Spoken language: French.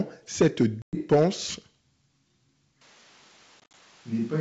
cette dépense n'est pas